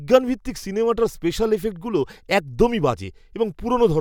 বিজ্ঞানভিত্তিক সিনেমাটার স্পেশাল এফেক্টগুলো একদমই বাজে এবং পুরনো